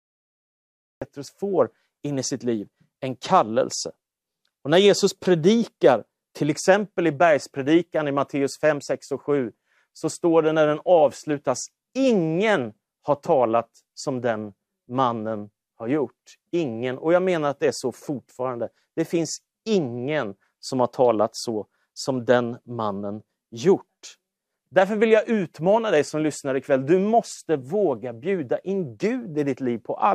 Petrus får in i sitt liv, en kallelse. Och när Jesus predikar, till exempel i bergspredikan i Matteus 5, 6 och 7, så står det när den avslutas, ingen har talat som den mannen har gjort. Ingen. Och jag menar att det är så fortfarande. Det finns ingen som har talat så som den mannen gjort. Därför vill jag utmana dig som lyssnar ikväll. Du måste våga bjuda in Gud i ditt liv på